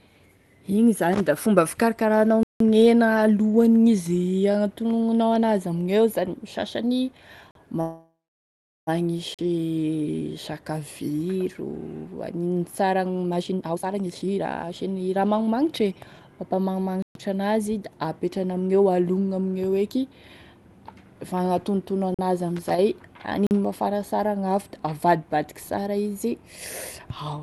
Igny zany da fomba fikarakaranao gn'hena alohan'izy hagnatonoanao anazy amigneo zany izy e sasany, magnisy sakaviro, aniny sara am- haniny ao sara gne sira, asiagny raha magnimagnitry e mampamagnimagnitry anazy, da apetraky amigneo alognogny amigneo eky, lefa hitonotono an'azy amin'izay da aniny mafana sara gn'afo da anigny amigneo da avadibadiky sara izy, ao